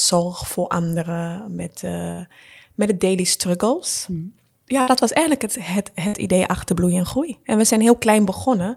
zorg voor anderen, met, eh, met de daily struggles. Mm. Ja, dat was eigenlijk het, het, het idee achter Bloei en Groei. En we zijn heel klein begonnen.